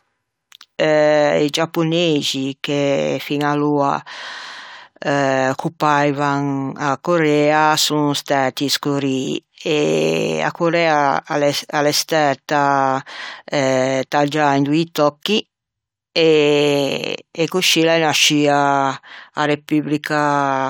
i giaponeixi che fin à aloa occupavan a Corea, son stæti scorrî e a Corea a l'é stæta taggiâ in doî tòcchi e coscì l'é nasciua a Repubrica